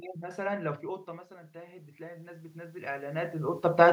تاه- مثلا لو في قطه مثلا تاهت بتلاقي الناس بتنزل اعلانات القطه بتاعتي